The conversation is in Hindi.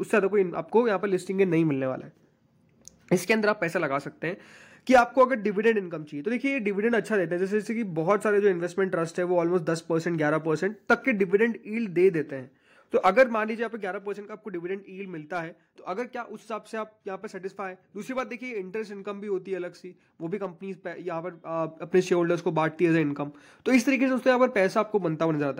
उससे ज़्यादा कोई आपको यहाँ पर लिस्टिंग गेन नहीं मिलने वाला है इसके अंदर आप पैसा लगा सकते हैं कि आपको अगर डिविडेंड इनकम चाहिए तो देखिए ये डिविडेंड अच्छा देते हैं जैसे जैसे कि बहुत सारे जो इन्वेस्टमेंट ट्रस्ट है वो ऑलमोस्ट दस परसेंट ग्यारह परसेंट तक के डिविडेंड ईल्ड दे देते हैं तो अगर मान लीजिए यहाँ पे ग्यारह परसेंट का आपको डिविडेंड ईल मिलता है तो अगर क्या उस हिसाब से आप यहाँ पे सेटिस्फाई दूसरी बात देखिए इंटरेस्ट इनकम भी होती है अलग सी वो भी कंपनीज यहाँ पर अपने शेयर होल्डर्स को बांटती है इनकम तो इस तरीके से दोस्तों यहाँ पर पैसा आपको बनता हुआ नजर आता